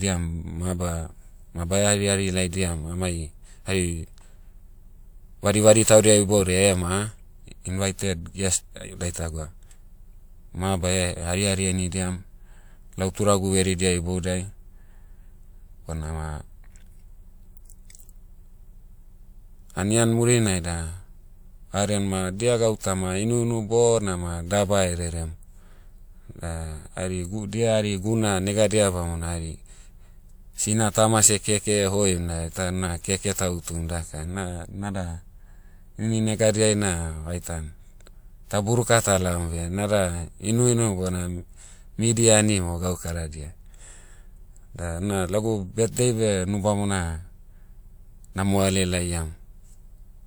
abidiam, maba- ma baia harihari laidiam amai hari, vadivadi taudia iboudiai ema ah, invited guest ai- daitagwa, ma baia harihari henidiam, lau turagu veridia iboudai. Bonama, anian murinai da, vaden ma dia gautama inuinu bona ma daba rerem. Da hari gu- dia hari guna negadia bamona hari, sina tama seh keke ehoim da ta na keke ta'utum daka na- nada, ini negadiai na vaitan, ta buruka talaom beh nada, inuinu bona, midi ani mo gaukaradia. Da na lagu birthday beh nubamona, na moale laiam.